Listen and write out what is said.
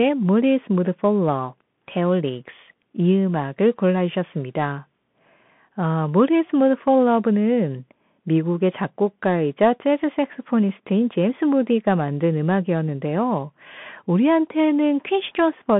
Mood is Mood for Love, Teolix 이 음악을 골라주셨습니다. 어, Mood is Mood for Love는 미국의 작곡가이자 재즈 색스포니스트인 제임스 무디가 만든 음악이었는데요. 우리한테는 퀸시 존스